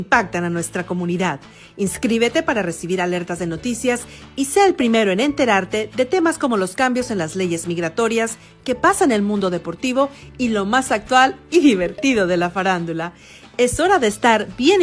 impactan a nuestra comunidad. Inscríbete para recibir alertas de noticias y sea el primero en enterarte de temas como los cambios en las leyes migratorias que pasan en el mundo deportivo y lo más actual y divertido de la farándula. Es hora de estar bien